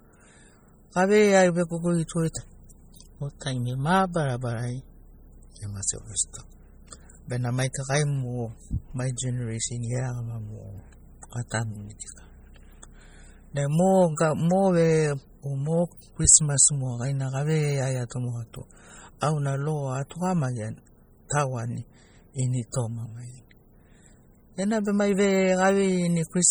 averereiagi vegogorito. mo taimi ai mabarabarari emaseto gosito bena maitu gai mogo mai genereisin geregama mogo atanuni kika nai mo mo verere mo krismas gaina gaverere iagiato moga tu auna logo atugamagiani tagoani ini toma mai enabe mai verere gaveirini